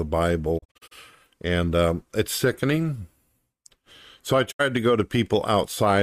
the Bible. And um, it's sickening. So I tried to go to people outside